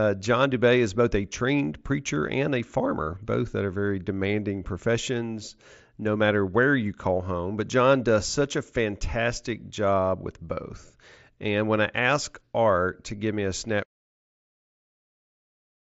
uh, John Dubay is both a trained preacher and a farmer, both that are very demanding professions. No matter where you call home, but John does such a fantastic job with both. And when I asked Art to give me a snapshot of John, he said his greatest